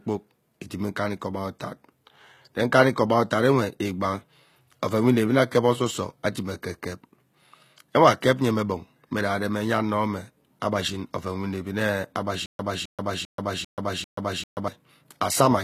kpok ediimi nkanika ogboa otat ghee nkanike ogboa ototarenwe igbaa ovenwe inevi nna akep ususo ademi ekep kep nnwe akep nyee mme gbon mme varem enya ano enmee abgba shin oven we inevi nnee agbe shin asama